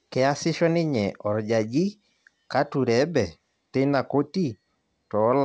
Keasisho ninye orjaji Katureebe teina koti toolarin